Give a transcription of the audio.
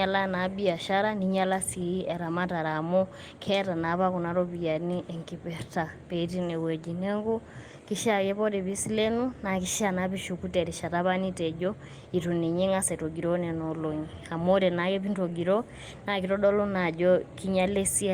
inyala naa biashara, ninyala sii eramatare amu keeta naapa kuna ropiani neeta enkipirta petii ine wueji. Neeku kishaa ake kore piisilenu, kishaa piishuku terishata nitejo itu ninye ing'asa aitogiroo nena olong'i amu ore naake pee intogiroo naake itodolu naa ajo kinyala naake esiai.